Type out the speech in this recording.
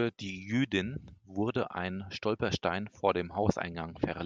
die Jüdin wurde ein Stolperstein vor dem Hauseingang